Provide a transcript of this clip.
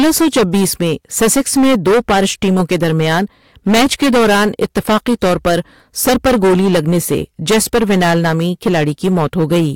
سو چبیس میں، سسیکس میں دو پارش ٹیموں کے درمیان میچ کے دوران اتفاقی طور پر سر پر گولی لگنے سے جیسپر وینال نامی کھلاڑی کی موت ہو گئی۔